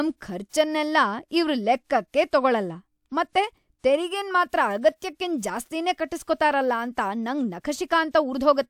ಖರ್ಚನ್ನೆಲ್ಲ ಇವ್ರ್ ಲೆಕ್ಕಕ್ಕೇ ತಗೊಳಲ್ಲ ಮತ್ತೆ ತೆರಿಗೆನ್‌ ಮಾತ್ರ ಅಗತ್ಯಕ್ಕಿಂತ ಜಾಸ್ತಿನೇ ಕಟ್ಟುಸ್ಕೊತಾರಲ ಅಂತ ನಂಗ್‌ ನಖಶಿಖಾಂತ ಉರ್ದ್‌ಹೋಗತ್ತೆ.